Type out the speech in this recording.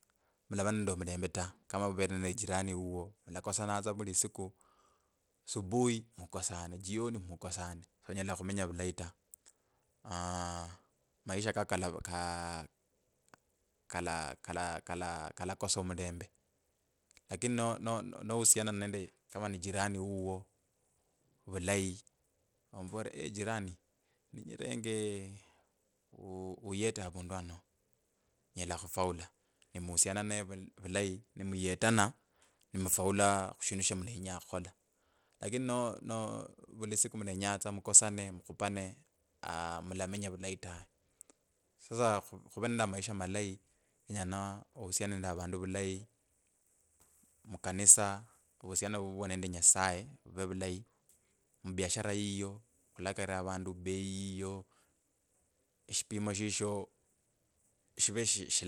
Mulava nende omulembe ta kama uvere nende jirani wuwo, mlakosana tsa vili siku, subui mukasane, jioni mukasane, sonyela khumenya vulayi ta. maisha kako kalavaa kaa kala kala kalakosa omulembe, lakini no no nohusiana nende kama ni jirai wuwo vulayi omuvorere jirani ninyirenge u uyete avundu ano anyela khufaulu, ni muhusiana ninaye vulayi ni muyetena ni mufaulu mu shindu sho mulenya khukhola. lakini no- no vulisiku mulenya tsa mukasane, mukhupana aas mulamenya vulayi tawe. Sasa khuvaa nende avandu bei yiyo eshipimo shishyo shivee shi